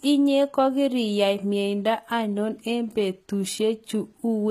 inye kokoriyai miendo anon eng betushe chu uwen